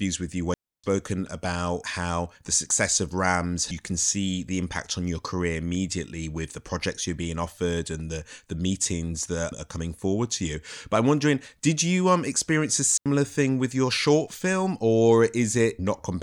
with you when spoken about how the success of Rams, you can see the impact on your career immediately with the projects you're being offered and the, the meetings that are coming forward to you. But I'm wondering, did you um, experience a similar thing with your short film, or is it not